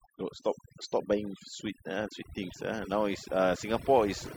no stop stop buying sweet ah sweet things ah now is uh Singapore is